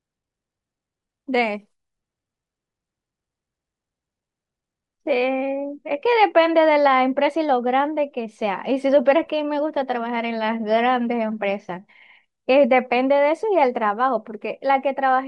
de, sí. Es que depende de la empresa y lo grande que sea. Y si supieras que me gusta trabajar en las grandes empresas, que depende de eso y el trabajo, porque la que trabajé